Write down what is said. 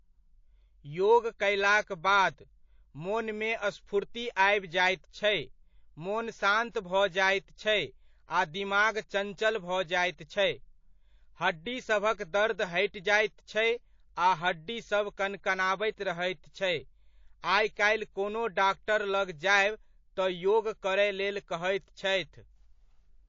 योग कयलाक बाद, मोनमे स्फूर्ति आबि जाइत छै, मोन शान्त भऽ जाइत छै आ दिमाग चञ्चल भऽ जाइत छै। हड्डीसभक दर्द हटि जाइत छै आ हड्डीसभ कनकनाबैत रहैत छै। आइ काल्हि कोनो डॉक्टर लग जायब तऽ योग करयलेल कहैत छथि।